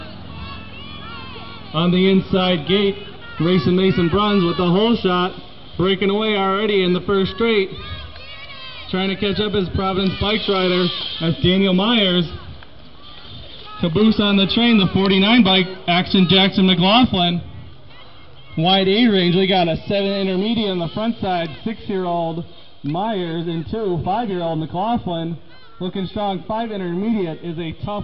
On the inside gate, Grayson Mason Bruns with the hole shot. Breaking away already in the first straight. Trying to catch up his Providence Bikes rider. That's Daniel Myers. Caboose on the train, the 49 bike, Action Jackson McLaughlin. Wide A range, we got a 7 intermediate on the front side, 6-year-old Myers, and two 5-year-old McLaughlin. Looking strong, 5 intermediate is a tough